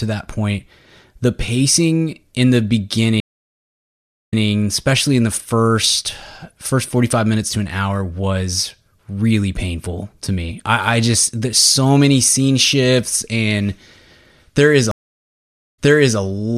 to that point. The pacing in the beginning, especially in the first first forty five minutes to an hour, was really painful to me. I, I just there's so many scene shifts and there is a